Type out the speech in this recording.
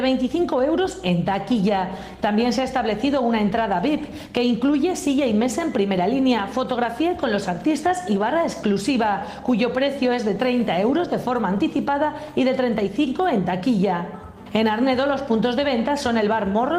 25 euros en taquilla. También se ha establecido una entrada VIP que incluye silla y mesa en primera línea, fotografía con los artistas y barra exclusiva, cuyo precio es de 30 euros de forma anticipada y de 35 en taquilla. En Arnedo los puntos de venta son el Bar Morros,